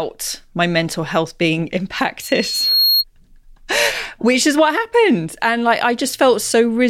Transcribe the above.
my mental health being impacted. Which is what happened. And like I just felt so